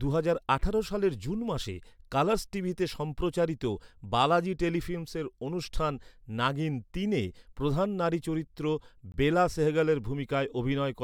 দুহাজার আঠারো সালের সালের জুন মাসে, কালার্স টিভিতে সম্প্রচারিত বালাজি টেলিফিল্মসের অনুষ্ঠান নাগিন তিনে প্রধান নারী চরিত্র বেলা সেহগালের ভূমিকায় অভিনয়